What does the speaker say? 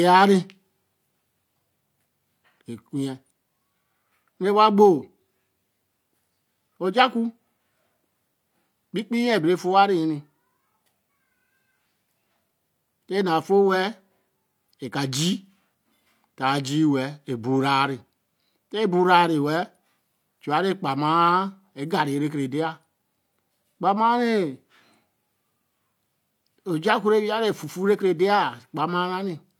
yere e kun yen re wa gbo ojakpo pie pie yen be re foo wa re yen ni te na foo we-l eka jii tāā jii we-l ebo ra re te bo ra re we-l chu ware kpa mma agari re ke de ye kpa ma re o jaa kpo reke re wiya efufu re ke der yea kpa ma rare